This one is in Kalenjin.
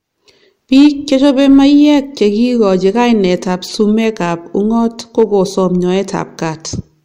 Bik chechopei maiyek chekikochi kainet ab sumek ab ungot kokosom nyoet ab kat.